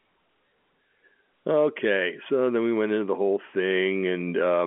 Okay, so then we went into the whole thing, and um,